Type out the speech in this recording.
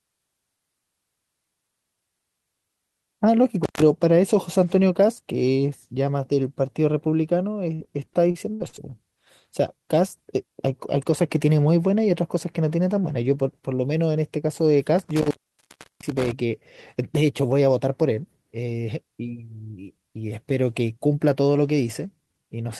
Ah, lógico, pero para eso José Antonio Kast, que es ya más del Partido Republicano, eh, está diciendo eso. sea, Cast, eh, hay, co- hay cosas que tiene muy buenas y otras cosas que no tiene tan buenas. Yo, por, por lo menos en este caso de Cast, que, de hecho, voy a votar por él eh, y, y espero que cumpla todo lo que dice y no